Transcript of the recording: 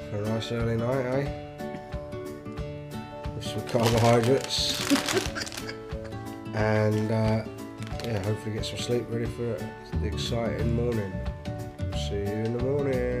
for a nice early night, eh? With some carbohydrates and uh, yeah, hopefully get some sleep ready for the exciting morning. See you in the morning.